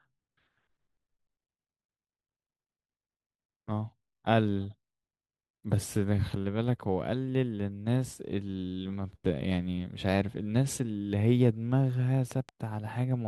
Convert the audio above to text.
اه قل بس ده خلي بالك هو قلل للناس اللي ما بت... يعني مش عارف الناس اللي هي دماغها ثابتة على حاجة